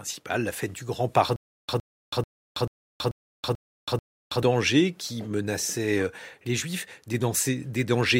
principale, la fête du grand pardon. dangers qui menaçaient euh, les juifs, des, dangers